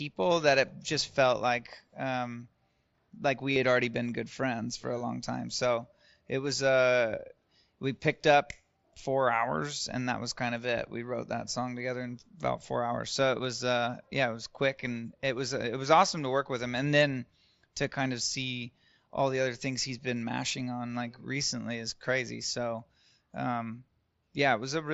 people that it just felt like. Um, like we had already been good friends for a long time. So it was uh we picked up four hours and that was kind of it. We wrote that song together in about four hours. So it was uh yeah, it was quick and it was uh, it was awesome to work with him and then to kind of see all the other things he's been mashing on like recently is crazy. So um yeah, it was a really